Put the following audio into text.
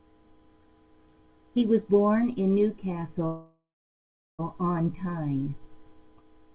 He was born in Newcastle-on-Tyne.